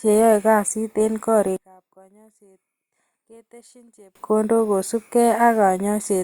cheyaei kasit eng korik ab kanyoiset keteshin chepkondok kusubkei ak kanyoiset